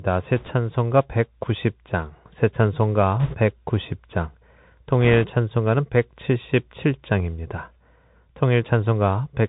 새 찬송가 190장, 새 찬송가 190장, 통일 찬송가는 177장입니다. 통일 찬송가